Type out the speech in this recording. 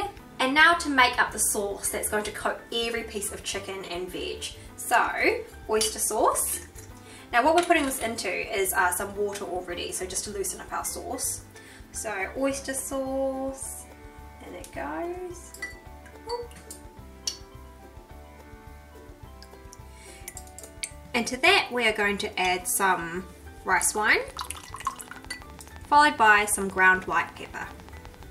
And now to make up the sauce that's going to coat every piece of chicken and veg. So, oyster sauce. Now what we're putting this into is uh, some water already, so just to loosen up our sauce. So oyster sauce, and it goes. Oop. And to that we are going to add some rice wine, followed by some ground white pepper.